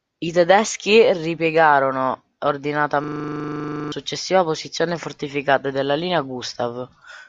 I tedeschi ripiegarono ordinatamente successiva posizione fortificata della Linea Gustav.